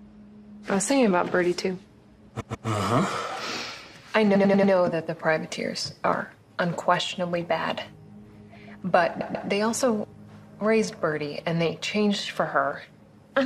I was thinking about Birdie, too. Uh huh. I know that the privateers are unquestionably bad, but they also raised Birdie and they changed for her. I